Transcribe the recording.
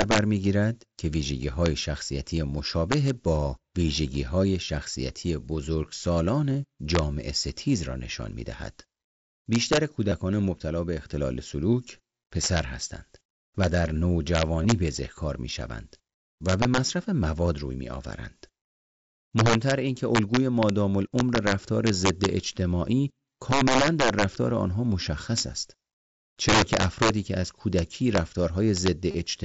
بر میگیرد که ویژگی های شخصیتی مشابه با ویژگی های شخصیتی بزرگ سالان جامعه ستیز را نشان می دهد. بیشتر کودکان مبتلا به اختلال سلوک پسر هستند و در نوجوانی به ذهکار می شوند و به مصرف مواد روی می آورند. مهمتر این که الگوی مادام العمر رفتار ضد اجتماعی کاملا در رفتار آنها مشخص است. چرا که افرادی که از کودکی رفتارهای ضد اجتماع